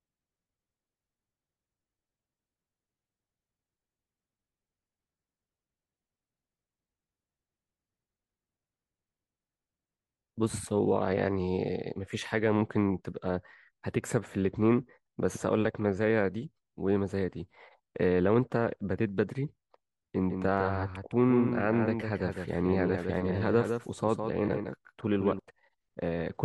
بص هو يعني مفيش حاجة ممكن تبقى هتكسب في الاتنين بس أقول لك مزايا دي ومزايا دي آه، لو أنت بديت بدري انت هتكون عندك هدف يعني ايه هدف يعني الهدف قصاد عينك طول الوقت آه كل